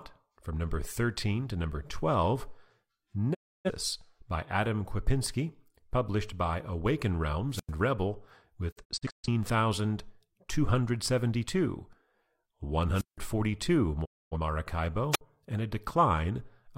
from number 13 to number 12, Nemesis by Adam Kwapinski, published by Awaken Realms Rebel, with 16,272, 142 more Maracaibo, and a decline